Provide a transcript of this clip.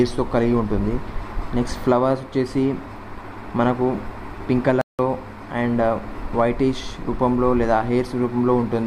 హెయిర్స్తో కలిగి ఉంటుంది next flowers వచ్చేసి మనకు పింక్ కలర్లో అండ్ వైటిష్ రూపంలో లేదా హెయిర్స్ రూపంలో ఉంటుంది